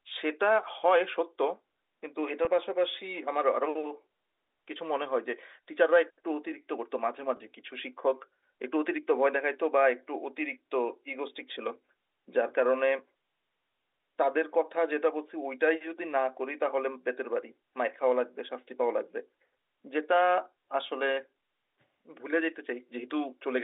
সেটা হয় সত্য কিন্তু এটার পাশাপাশি আমার আরো কিছু মনে হয় যে টিচাররা একটু অতিরিক্ত করতো মাঝে মাঝে কিছু শিক্ষক একটু অতিরিক্ত ভয় দেখাইতো বা একটু অতিরিক্ত ইগোস্টিক ছিল যার কারণে তাদের কথা যেটা বলছি ওইটাই যদি না করি তাহলে বেতের বাড়ি মাইর খাওয়া লাগবে শাস্তি পাওয়া লাগবে যেটা আসলে ভুলে যেতে চাই যেহেতু চলে